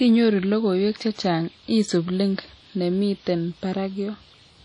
Sinyoru logoiwek chechang' isub link nemitei barak yo